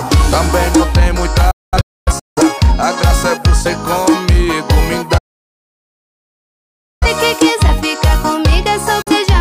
Também não tem muita graça A graça é você comigo me dando que quiser ficar comigo é só beijar